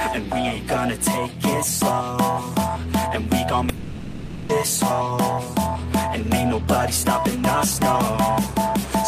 and we ain't gonna take it slow. And we gonna this hole. And ain't nobody stopping us, no.